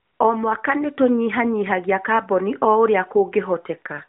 O mwaka nĩ tũnyihanyihagia kaboni o ũrĩa kũngĩhoteka.